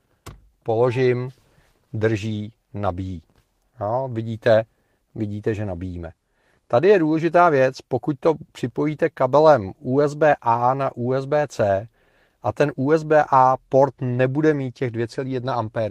položím, drží, nabíjí. No, vidíte, vidíte, že nabíjíme. Tady je důležitá věc, pokud to připojíte kabelem USB-A na USB-C a ten USB-A port nebude mít těch 2,1